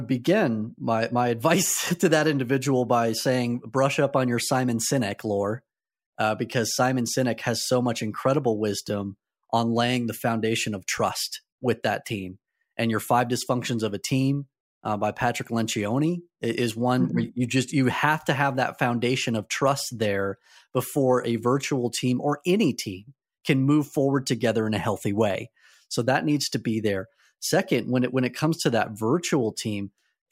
begin my, my advice to that individual by saying brush up on your Simon Sinek lore, uh, because Simon Sinek has so much incredible wisdom on laying the foundation of trust with that team. And your five dysfunctions of a team uh, by Patrick Lencioni is one mm-hmm. where you just you have to have that foundation of trust there before a virtual team or any team can move forward together in a healthy way. So that needs to be there. Second, when it when it comes to that virtual team,